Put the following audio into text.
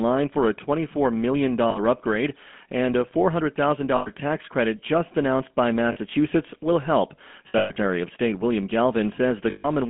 line for a $24 million upgrade, and a $400,000 tax credit just announced by Massachusetts will help. Secretary of State William Galvin says the Commonwealth's